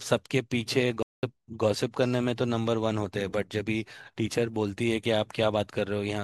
सबके पीछे gossip gossip करने में तो नंबर वन होते हैं बट जब भी टीचर बोलती है कि आप क्या बात कर रहे हो यहाँ